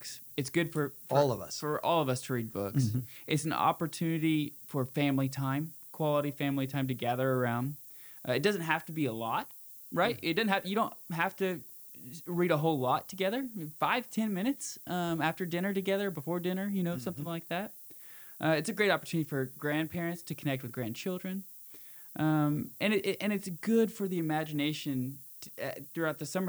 books. It's good for, for, all of us, for all of us to read books. Mm-hmm. It's an opportunity for family time, quality family time to gather around. it doesn't have to be a lot, right? It doesn't have you don't have to read a whole lot together, five ten minutes um, after dinner together, before dinner, you know, mm-hmm. something like that. Uh, it's a great opportunity for grandparents to connect with grandchildren. Um, and it, it, and it's good for the imagination uh, throughout the